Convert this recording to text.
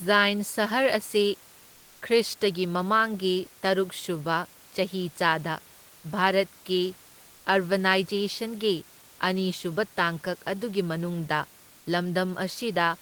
ꯎꯖꯖꯥꯢꯟ ꯁꯍꯔ ꯑꯁꯤ ꯈ꯭ꯔꯤꯁꯇꯒꯤ ꯃꯃꯥꯡꯒꯤ ꯇꯔꯨꯛꯁꯨꯕ ꯆꯍꯤꯆꯥꯗ ꯚꯥꯔꯠꯀꯤ ꯑꯔꯕꯥꯅꯥꯏꯖꯦꯁꯟꯒꯤ ꯑꯅꯤꯁꯨꯕ ꯇꯥꯡꯀꯛ ꯑꯗꯨꯒꯤ ꯃꯅꯨꯡꯗ ꯂꯝꯗꯝ ꯑꯁꯤꯗ